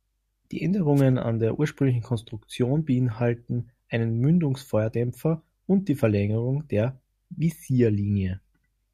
Die Änderungen an der ursprünglichen Konstruktion beinhalteten einen Mündungsfeuerdämpfer und die Verlängerung der Visierlinie.